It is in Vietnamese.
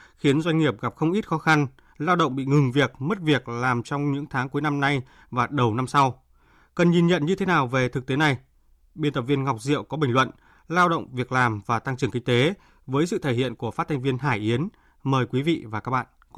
khiến doanh nghiệp gặp không ít khó khăn, lao động bị ngừng việc, mất việc làm trong những tháng cuối năm nay và đầu năm sau. Cần nhìn nhận như thế nào về thực tế này? Biên tập viên Ngọc Diệu có bình luận – lao động, việc làm và tăng trưởng kinh tế với sự thể hiện của phát thanh viên Hải Yến. Mời quý vị và các bạn